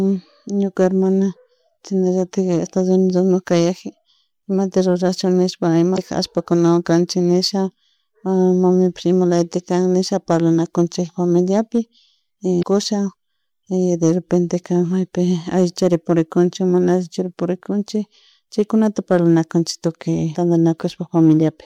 ñuka hermana chashnallatik estados unidosmanta kayaji imta rurashun nishpa imalayatik ashpakunawan kanchik nisha mamipish imlatik kan nisha parlanakunchik familapi y tantakunasha derepenteka maypika alli chari uricunchik mana allichari purikunchik chaykunata parlanakunchik tukuy tantanakusha familiakunapi